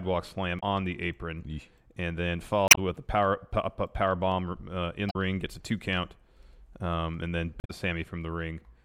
slam on the apron, Yeesh. and then follows with a power power bomb uh, in ring, gets a two count, um, and then Sammy from the ring,